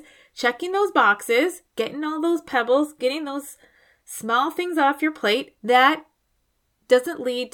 checking those boxes, getting all those pebbles, getting those small things off your plate, that doesn't lead